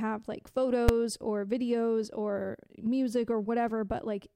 have like photos or videos or music or whatever, but like